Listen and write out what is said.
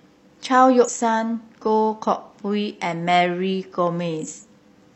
Chao Yoke San Goh Koh Pui and Mary Gomes